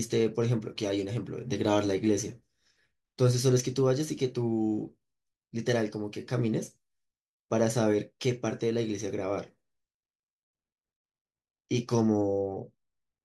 dijiste, por ejemplo, que hay un ejemplo de grabar la iglesia. Entonces solo es que tú vayas y que tú, literal, como que camines para saber qué parte de la iglesia grabar y como